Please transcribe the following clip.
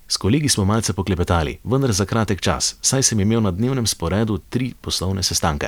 S kolegi smo malce poklepetali, vendar za kratek čas, saj sem imel na dnevnem sporedu tri poslovne sestanke.